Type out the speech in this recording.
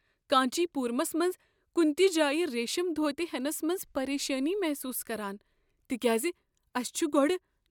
کانچی پورمس منٛز کنہ تہ جایہ ریشم دھوٗتہِ ہیننس منز پریشانی محصوص كران تکیاز اسہ چھ گۄڈٕ